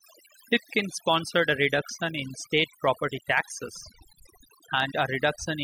Pipkin sponsored a reduction in state property taxes and a reduction